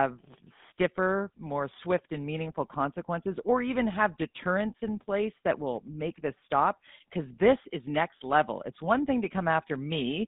stiffer, more swift, and meaningful consequences, or even have deterrence in place that will make this stop. Because this is next level. It's one thing to come after me